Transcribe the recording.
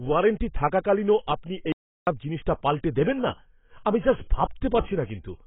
Warranty থাকাকালীনও আপনি খারাপ জিনিসটা পাল্টে দেবেন না? আমি জাস্ট ভাবতে পারছিনা কিন্তু!